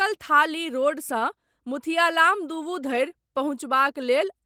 थाली रोडसँ मुथियालामदुवु धरि पहुँचबाक लेल